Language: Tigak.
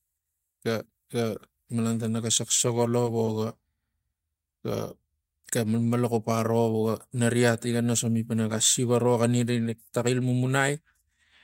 ga- ga malantana ga sogsogovio vo ga maimaiuxup aro vo nari iat riga nasami pana ga siva ro xanari rik taxil mumunai